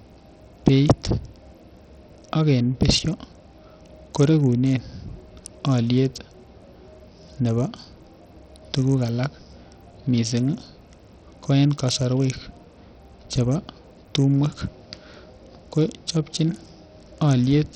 beit aken besho korengunen oliet bebo tuguk alak misingi ko en kosorwek chebo tumwek kochobchin oliet